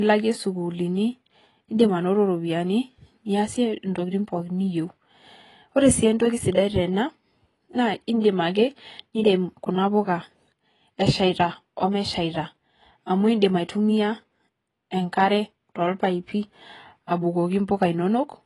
nilakie sukuulini, idim anoto ropiyaiani, niasie intokiting pookin niyieu. Ore si entoki sidai tena, naa idim ake, nirem kuna puka eshaita omeshaita. Amu idim aitumia enkare tolpaipi, abukoki mpuka inonok,